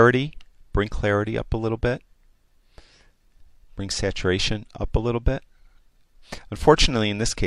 Clarity, bring clarity up a little bit. Bring saturation up a little bit. Unfortunately, in this